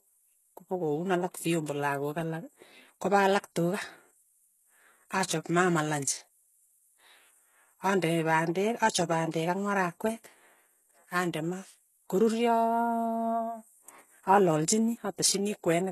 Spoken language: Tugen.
kopokoun alak fyombo lakok alak, kopa alak tuka, achap mama lanchi, ande pandek achap pandek ak marakwek, ande ma, koruryoo alachini, ateschini kwenik